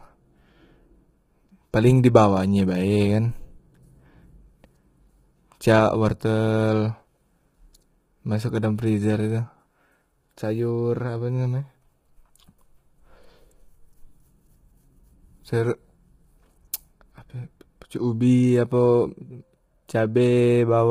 paleng dibawahnye bae e kan, cak wortel masok ke dalam prizer tu, sayor ape tu name e sayor ape e po pucok ubi apo cabe,